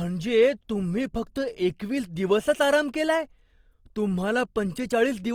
म्हणजे तुम्ही फक्त एकवीस दिवसच आराम केलाय? तुम्हाला पंचेचाळीस